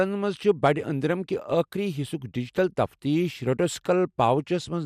منٛز چھِٗ بَڑِ أنٛدرم کہِ ٲخری حِصُک ڈِجِٹل تفتیٖش ریٚٹوویٚسِکل پاوچس منٛز